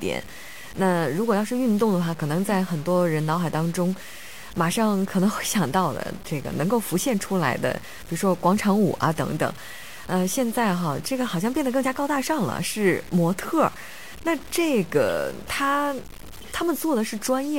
店。那如果要是运动的话，可能在很多人脑海当中，马上可能会想到的这个能够浮现出来的，比如说广场舞啊等等。呃，现在哈，这个好像变得更加高大上了，是模特。那这个他。他们做的是专业